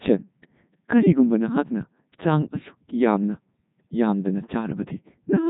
ꯏꯆꯟ, ꯀꯔꯤꯒꯨꯝꯕ ꯅꯍꯥꯛꯅ ꯆꯥꯡ ꯑꯁꯨꯛ ꯌꯥꯝꯅ ꯌꯥꯝꯗꯅ ꯆꯥꯔꯕꯗꯤ ꯅꯍꯥꯛ